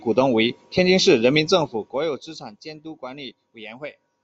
股东为天津市人民政府国有资产监督管理委员会。